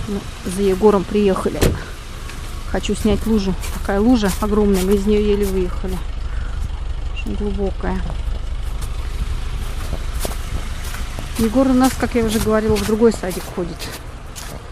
Ну, за Егором приехали. Хочу снять лужу. Такая лужа огромная, мы из нее еле выехали. Очень глубокая. Егор у нас, как я уже говорила, в другой садик ходит.